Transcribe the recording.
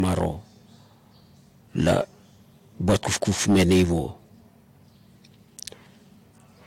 maro la buat kufkufmeng neip o.